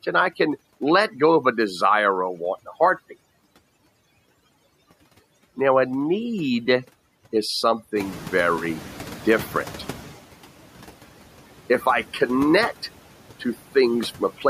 and I can let go of a desire or a want in a heartbeat. Now, a need is something very different. If I connect to things from a